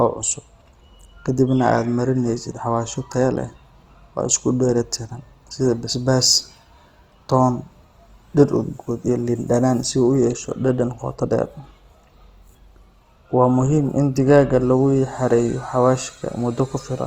oo cusub, ka dibna aad marinaysid xawaashyo tayo leh oo isku dheelitiran sida basbaas, toon, dhir udgoon iyo liin dhanaan si uu u yeesho dhadhan qoto dheer. Waa muhiim in digaagga lagu xareeyo xawaashka muddo ku filan